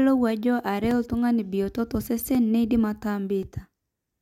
iyiolou ajo are oltung'ani bioto tosesen neidim ataa biitia